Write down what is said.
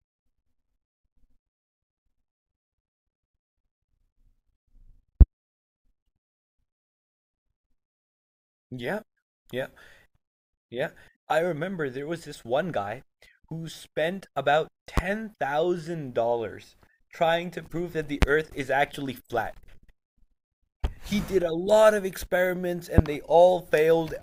Yeah. Yeah. Yeah. I remember there was this one guy who spent about $10,000 trying to prove that the earth is actually flat. He did a lot of experiments and they all failed.